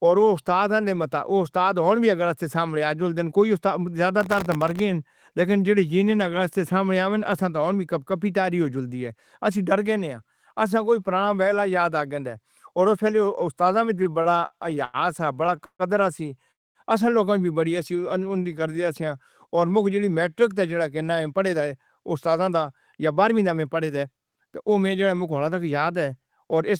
اور او استاد نے متا، او استاد ہن وی اگر اساڈے سامنے آ جلدے نین، کوئی استاد، زیادہ طر تے مر گئے ہن لیکن جیڑے جندے نے اسساں سامنے آون، اسساں تے ہن وی کپ کپی طاری ہوئی جولدی اے۔ اسسی ڈر گئے نیاں۔ اسساں کول پرانہ ویلا یاد آگیندا اے۔ اور اس ویلے استادہ دا بڑا حیا سا بڑا قدرآ سی ۔ اسساں لوکاں وچ وی بڑی آ سی۔ میں جیڑا میٹرک دی جیڑا پڑھدا اے استادا دا، یا باروی دا میں پڑھندا اے۔ تو او مے کے حالاں اک یاد اے۔ اور اس